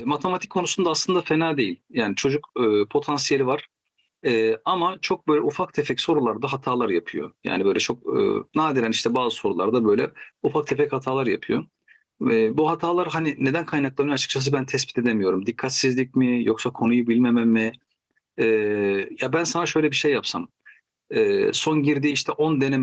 matematik konusunda aslında fena değil. Yani çocuk e, potansiyeli var. Ee, ama çok böyle ufak tefek sorularda hatalar yapıyor. Yani böyle çok e, nadiren işte bazı sorularda böyle ufak tefek hatalar yapıyor. Ve bu hatalar hani neden kaynaklanıyor açıkçası ben tespit edemiyorum. Dikkatsizlik mi yoksa konuyu bilmeme mi? Ee, ya ben sana şöyle bir şey yapsam. Ee, son girdiği işte 10